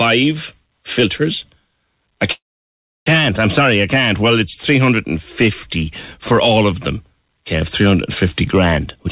five filters? I can't. I'm sorry, I can't. Well, it's 350 for all of them. Kev, 350 grand, which